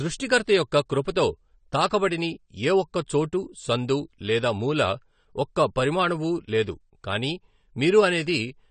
సృష్టికర్త యొక్క కృపతో తాకబడని ఏఒక్క చోటూ సందూ లేదా మూల ఒక్క పరమాణువూ లేదు కానీ మీరు అనేది